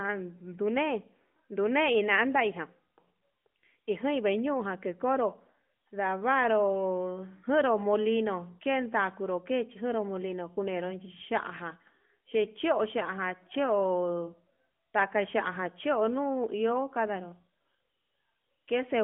yandune ndune inan, naijan ijain vee nuján kekoro ndavaro ho njuro molino kendavuro juro molino kunero ya'á ján, echio ya'á jan chio taka ya'á jan chio nuu iho kandaro ke